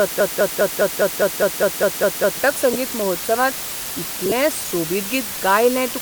सतरा कर्नाटक संगीत महोत्सवांत इतलें सोबीत गीत गायलें,